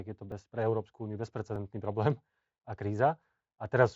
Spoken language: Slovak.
je to bez, pre Európsku úniu bezprecedentný problém a kríza. A teraz